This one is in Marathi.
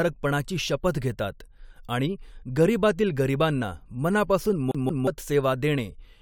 आज्ञाधारकपणाची शपथ घेतात आणि 'गरीबातील गरीबांना मनापासून मोफत सेवा' देणे